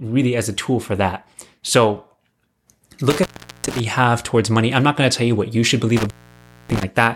really as a tool for that. So look you have towards money. I'm not going to tell you what you should believe like that.